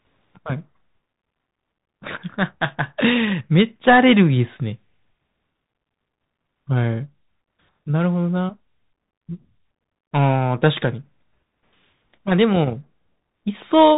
はい めっちゃアレルギーっすね。はい。なるほどな。ああ、確かに。まあでも、いっそ、